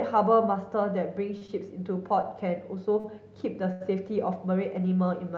harbour master that bring ships into port can also keep the safety of marine animal in